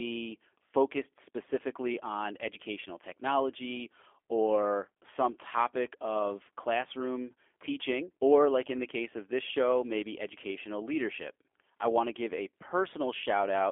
be focused specifically on educational technology or some topic of classroom teaching, or like in the case of this show, maybe educational leadership. I want to give a personal shout out